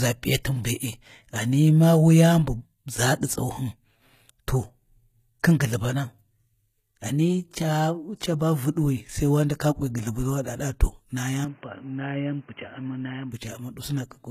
kuʒa P’iyanti be’e, ghani ma wuyani bu ʒa ɗi tsauhin to khin ghulhubana, ghani caa caba Vuluwi sai wa ndaka kwi ghulhubuʒa waɗa ɗa to na yan bu ca U’mau na yan bu ca U’man ɗusuna